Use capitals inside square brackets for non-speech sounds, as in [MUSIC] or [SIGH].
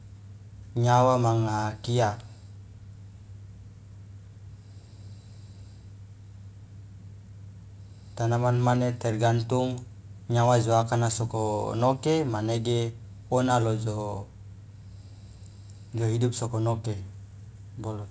nyawa manga kia [HESITATION] tanaman mane tergantung nyawa jo akana sokonoke manege ona lo jo hidup sokonoke boloto.